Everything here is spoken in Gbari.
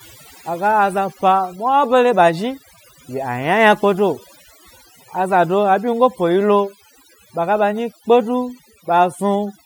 aga aza pa mwa bare ɓa zhi dye a yna yna kpedo azodo, a ɓyingo 'pu yilo, ɓaga ɓa nyi kpe du ɓa snu